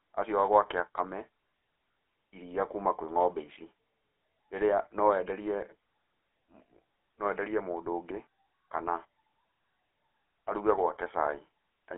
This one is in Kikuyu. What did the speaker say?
Acioha gwake akame iria kuma kwĩ ng'ombe ici, rĩrĩa no enderie, no enderie mũndũ ũngĩ, kana aruge gwake cai